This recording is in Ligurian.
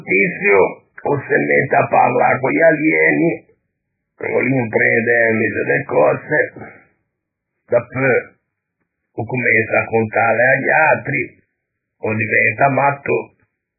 tiçio o se mette à parlâ co-i alieni, o l'imprende un muggio de cöse, dapeu o comensa à contâle a-i atri, o diventa matto,